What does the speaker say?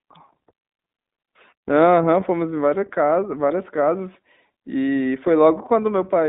Aham, fomos em várias casas, várias casas. E foi logo quando meu